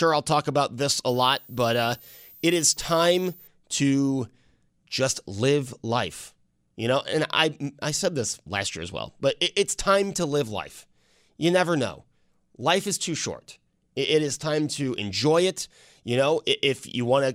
sure I'll talk about this a lot. But uh, it is time to just live life. You know, and I I said this last year as well, but it, it's time to live life. You never know. Life is too short. It, it is time to enjoy it. You know, if you want